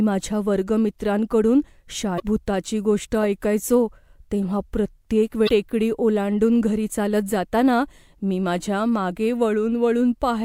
माझ्या वर्गमित्रांकडून शाळेत भुताची गोष्ट ऐकायचो तेव्हा प्रत्येक वेळी टेकडी ओलांडून घरी चालत जाताना मी माझ्या मागे वळून वळून